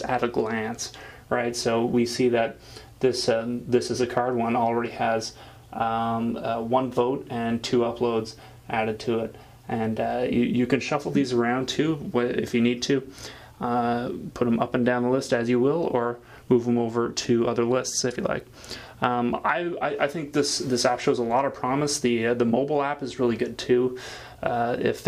at a glance, right? So we see that this um, this is a card one already has um, uh, one vote and two uploads added to it, and uh, you, you can shuffle these around too if you need to uh, put them up and down the list as you will, or move them over to other lists if you like. Um, I, I, I, think this this app shows a lot of promise. The uh, the mobile app is really good too. Uh, if